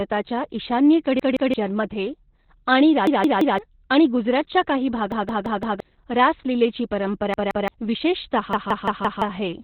भारताच्या ईशान्येकडील राज्यांमध्ये आणि राजस्थान आणि गुजरातच्या काही भागांमध्ये रास लीलेची परंपरा विशेषतः लोकप्रिय आहे.